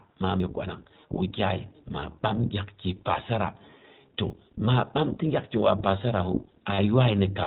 ma bəi kwanang wo kya ma bam gyaki pasara a to ma ɓamtɨ gyakki gwa pasarewu a yuai ni